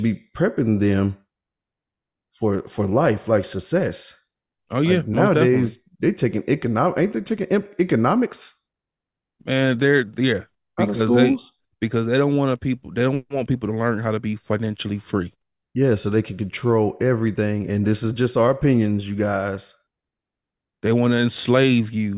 be prepping them for for life like success oh yeah like nowadays they taking economic ain't they taking economics? Man, they're yeah because they because they don't want people they don't want people to learn how to be financially free. Yeah, so they can control everything, and this is just our opinions, you guys. They want to enslave you,